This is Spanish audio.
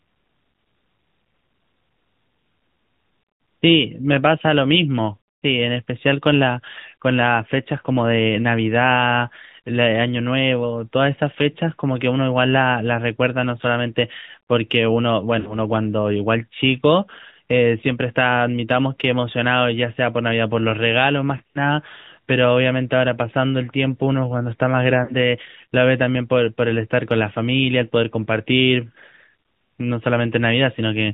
Sí, me pasa lo mismo. Sí, en especial con la, con las fechas como de Navidad, la de Año Nuevo, todas esas fechas como que uno igual la- las recuerda no solamente porque uno, bueno, uno cuando igual chico, eh, siempre está, admitamos que emocionado, ya sea por Navidad, por los regalos más que nada, pero obviamente ahora pasando el tiempo, uno cuando está más grande la ve también por, por el estar con la familia, el poder compartir. No solamente en Navidad, sino que